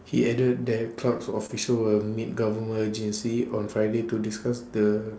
he added that clubs officials will meet government agencies on Friday to discuss the